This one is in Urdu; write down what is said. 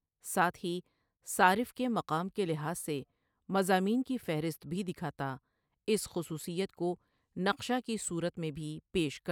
ساتھ ہی صارف کے مقام کے لحاظ سے مضامین کی فہرست بھی دکھاتا اس خصوصیت کو نقشہ کی صورت میں بھی پیش